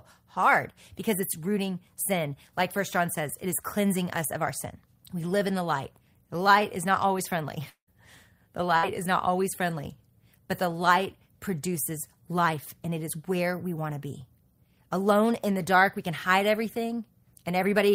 hard because it's rooting sin. Like First John says, it is cleansing us of our sin. We live in the light. The light is not always friendly. The light is not always friendly, but the light produces life, and it is where we want to be. Alone in the dark, we can hide everything, and everybody